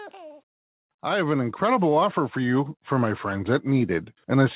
I have an incredible offer for you, for my friends at Needed. An